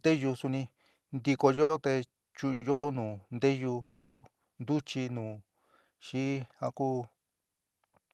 nteyu suni ntikoyó te chu'unyo nu nteyu ntuchi nu xi ja ku